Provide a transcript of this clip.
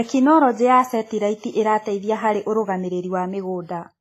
Tekinologĩ ya seteraiti ĩrateithia harĩ ũrũgamĩrĩri wa mĩgũnda.